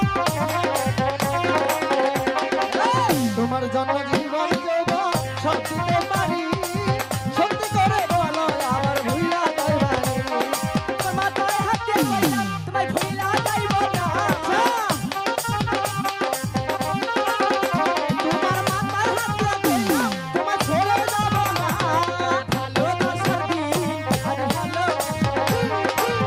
তোমার জন্য জীবন সব দিকে পারি সত্যি করে বলো আমার ভুলা তোমার হাতে ভুলা যাইব না